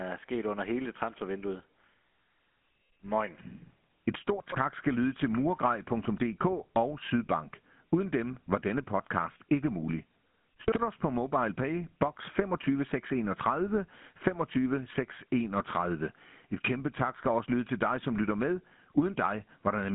er sket under hele transfervinduet. Moin. Et stort tak skal lyde til murgrej.dk og Sydbank. Uden dem var denne podcast ikke mulig. Støt os på MobilePay, box 25631, 25631. Et kæmpe tak skal også lyde til dig, som lytter med. Uden dig var der nemlig